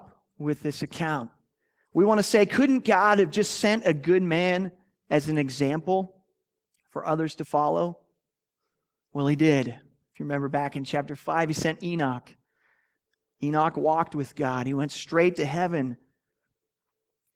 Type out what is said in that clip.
up with this account. We want to say, couldn't God have just sent a good man as an example for others to follow? Well, he did. If you remember back in chapter 5, he sent Enoch. Enoch walked with God. He went straight to heaven